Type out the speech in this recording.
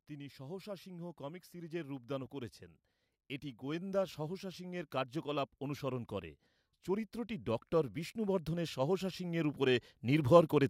তিনি সহসা সিংহ কমিক সিরিজের রূপদানও করেছেন। এটি গোয়েন্দা সহসা সিংহের কার্যকলাপ অনুসরণ করে। চরিত্রটি ডক্টর বিষ্ণুবর্ধনের সহসা সিংহের উপরে নির্ভর করে